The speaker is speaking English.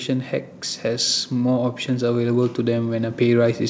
X has most options available to them when A pay rise is